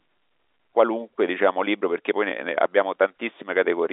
Qualunque, diciamo, libro, perché poi ne- ne abbiamo tantissime categorie,